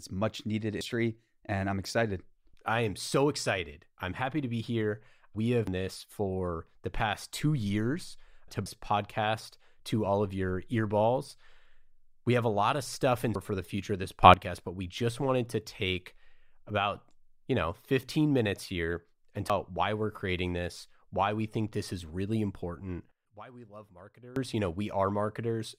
that's much needed in industry, and I'm excited. I am so excited. I'm happy to be here. We have this for the past two years to this podcast to all of your earballs. We have a lot of stuff in for the future of this podcast, but we just wanted to take about, you know, 15 minutes here and about why we're creating this, why we think this is really important, why we love marketers. You know, we are marketers,